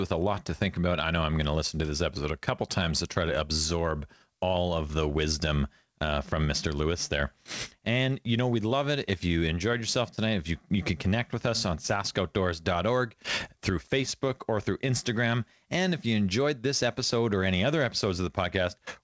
with a lot to think about. I know I'm going to listen to this episode a couple times to try to absorb all of the wisdom uh, from Mr. Lewis there. And, you know, we'd love it if you enjoyed yourself tonight. If you, you could connect with us on saskoutdoors.org through Facebook or through Instagram. And if you enjoyed this episode or any other episodes of the podcast,